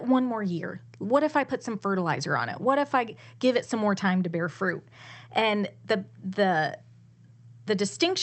one more year. What if I put some fertilizer on it? What if I give it some more time to bear fruit? And the, the, the distinction